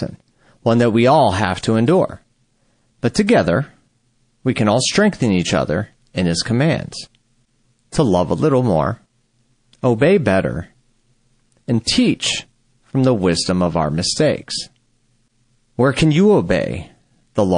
one that we all have to endure. But together, we can all strengthen each other in his commands to love a little more, obey better, and teach from the wisdom of our mistakes. Where can you obey the law